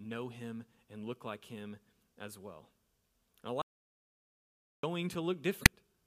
know him and look like him as well. A life going to look different.